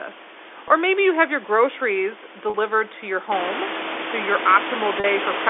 this. Or maybe you have your groceries delivered to your home. So your optimal day for